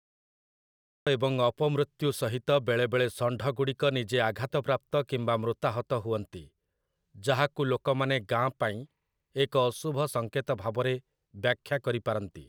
ଏବଂ ଅପମୃତ୍ୟୁ ସହିତ ବେଳେବେଳେ ଷଣ୍ଢଗୁଡ଼ିକ ନିଜେ ଆଘାତପ୍ରାପ୍ତ କିମ୍ବା ମୃତାହତ ହୁଅନ୍ତି, ଯାହାକୁ ଲୋକମାନେ ଗାଁ ପାଇଁ ଏକ ଅଶୁଭ ସଙ୍କେତ ଭାବରେ ବ୍ୟାଖ୍ୟା କରିପାରନ୍ତି ।